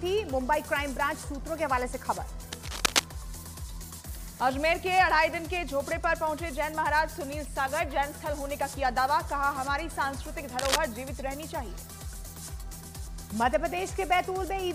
थी Mumbai crime branch सूत्रों के हवाले से खबर अजमेर के अढ़ाई दिन के झोपड़े पर पहुंचे जैन महाराज सुनील सागर जैन स्थल होने का किया दावा कहा हमारी सांस्कृतिक धरोहर जीवित रहनी चाहिए मध्य प्रदेश के बैतूल में